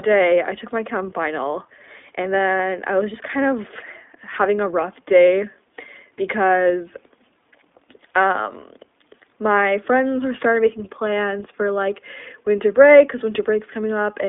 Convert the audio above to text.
day, I took my chem final, and then I was just kind of having a rough day because um, my friends were starting making plans for like winter break because winter break's coming up and